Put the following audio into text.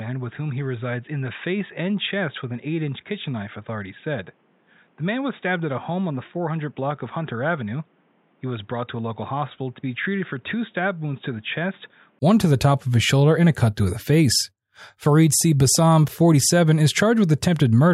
man with whom he resides in the face and chest with an 8 inch kitchen knife, authorities said. The man was stabbed at a home on the 400 block of Hunter Avenue. He was brought to a local hospital to be treated for two stab wounds to the chest, one to the top of his shoulder, and a cut to the face. Farid C. Bassam, 47, is charged with attempted murder,